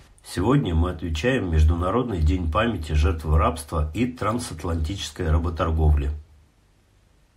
Сегодня мы отмечаем Международный день памяти жертв рабства и трансатлантической работорговли.